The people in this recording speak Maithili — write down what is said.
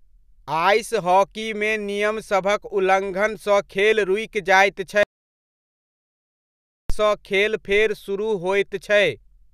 आइस हॉकीमे नियमसभक उल्लङ्घनसँ खेल रूकि जाइत छै खेल फेर सुरुह होइत छै।